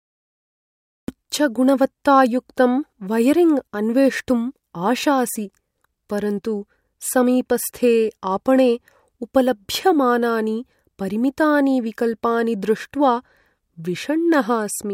उच्चगुणवत्तायुक्तं wiring अन्वेष्टुम् आशासि, परन्तु समीपस्थे आपणे उपलभ्यमानानि परिमितानि विकल्पानि दृष्ट्वा विषण्णः अस्मि।